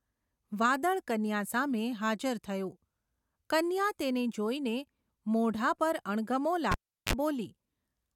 વાદળ કન્યા સામે હાજર થયું, કન્યા તેને જોઈને મોઢા પર અણગમો બોલી,